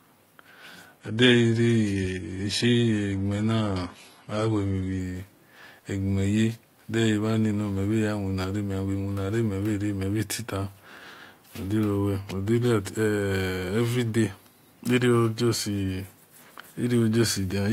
de-shi-wina no mel bhe ya wina bheni mel gha re-mel bhe tita adino lue every day irio ojusi dia